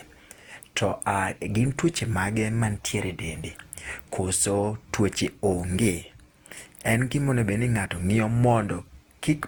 To gin tuoche mage mantiere e dendi koso tuoche onge. En gima onego bed ni ng'ato ng'iyo mondo kik